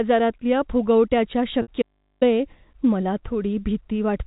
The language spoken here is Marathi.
बाजारातल्या फुगवट्याच्या शक्यतेमुळे मला थोडी भीती वाटते